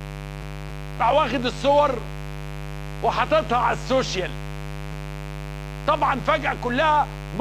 راح واخد الصور وحاططها على السوشيال طبعا فجاه كلها